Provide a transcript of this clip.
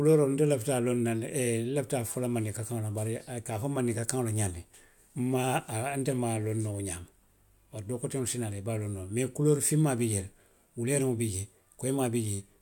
Kulooroo nte lafita a loŋ na le nlafitaa a fo la mandinka kaŋo la, baari i ka a fo mandinka kaŋo la ňaamiŋ. nmaŋ a, nte maŋ a loŋ noo wo ňaama. Bari dooketeŋwolu si naa le i be a loŋ noo la le. Mee kuloori finmaa bi jee le, wuleeriŋo bi jee, koyimaa bi jee,